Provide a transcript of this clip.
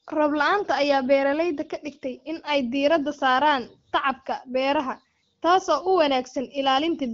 Roob la'aanta ayaa beeralayda ka dhigtay in ay diiradda saaraan tacabka beeraha, taas oo u wanaagsan ilaalinta